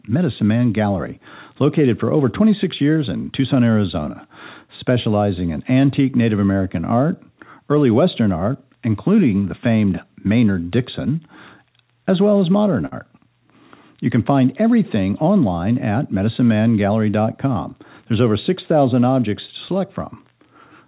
Medicine Man Gallery, located for over 26 years in Tucson, Arizona, specializing in antique Native American art, early Western art, including the famed Maynard Dixon, as well as modern art. You can find everything online at medicinemangallery.com. There's over 6,000 objects to select from.